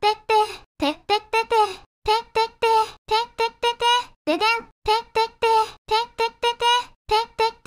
てって、てってって。